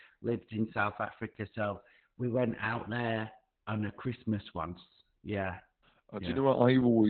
lived in South Africa, so we went out there on a Christmas once. Yeah. Oh, do yeah. you know what I always